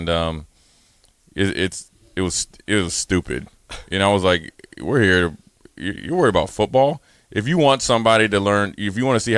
um, it, it's it was it was stupid. And I was like, we're here to you, you worry about football if you want somebody to learn, if you want to see